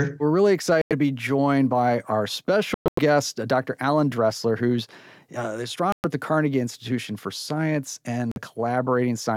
We're really excited to be joined by our special guest, uh, Dr. Alan Dressler, who's uh, the astronomer at the Carnegie Institution for Science and collaborating